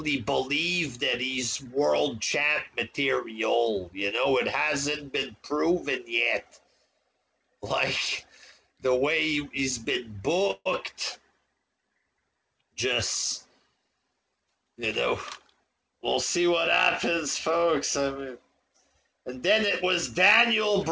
believe that he's world champ material. You know, it hasn't been proven yet. Like the way he's been booked, just you know, we'll see what happens, folks. I mean, and then it was Daniel